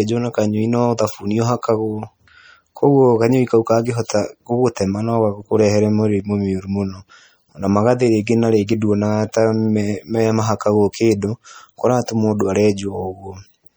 na no thabuni ũhakagwo, koguo kanyũi kau kangĩhota gũgũtema nogakũrehere mĩrimũ mĩũru mũno. Na magathĩ rĩngĩ na rĩngĩ nduonaga tamahakagwo kĩndũ, ũkoraga atĩ mũndũ arenjwo o ũguo.